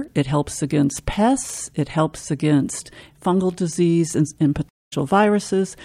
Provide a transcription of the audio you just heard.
it helps against pests, it helps against fungal disease and, and potential viruses.